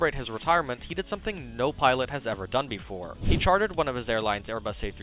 his retirement, he did something no pilot has ever done before. He chartered one of his airline's Airbus